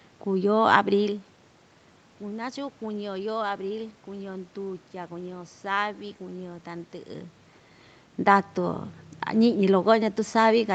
kuvi yoo abril kuu nachu kuñi‑yo yo abril kuñi‑yo ndutya kuñi‑yo savi kuñi‑yo tandɨꞌɨ ndatu‑yo ñiꞌñi loko ñatuu savi